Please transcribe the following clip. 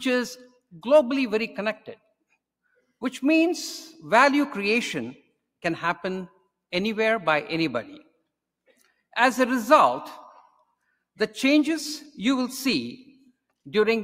is globally very connected, which means value creation can happen anywhere by anybody. As a result, the changes you will see during